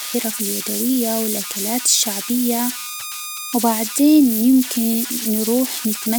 الحرف اليدوية والأكلات الشعبية، وبعدين يمكن نروح نتمشى